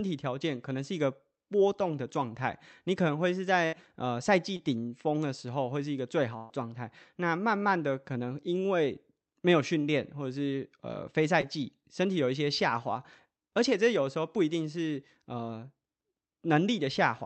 体条件可能是一个波动的状态，你可能会是在呃赛季顶峰的时候会是一个最好的状态，那慢慢的可能因为。没有训练，或者是呃非赛季，身体有一些下滑，而且这有时候不一定是呃能力的下滑，